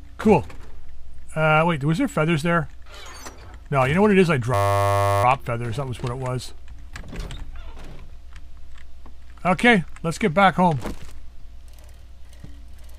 Cool. Uh, wait, was there feathers there? No, you know what it is? I dropped feathers. That was what it was. Okay, let's get back home.